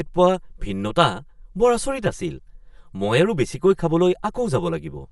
পোৱা ভিন্নতা বৰ আচৰিত আছিল! মই আৰু বেছিকৈ খাবলৈ আকৌ যাব লাগিব।